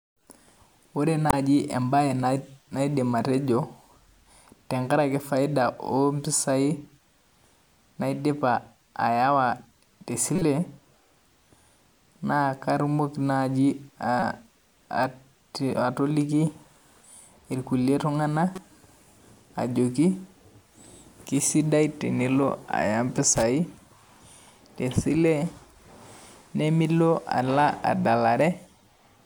Ore naaji embaye naidim atejo tenkaraki faida oompisai naidipa awa tesile naa katumoki naaji otoliki irkulie tung'anak ajoki isidai tinilo aya impisai tesile nimilo adalare